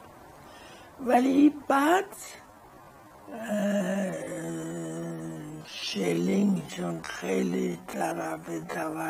ولی بعد شلینگ چون خیلی طرف توجه